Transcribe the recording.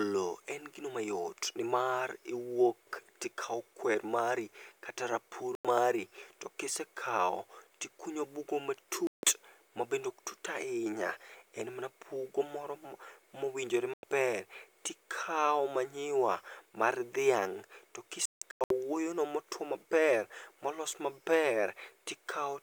en gino mayot nimar iwuok tikaw kwer mari kata rapur mari, to kisekaw tikunyo bugo matut mabende ok tut ahinya, en mana pugo moro mo mowinjore maber. Tikaw manyiwa mar dhiang', to kisekaw owuoyono motuo maper, molos maper tikaw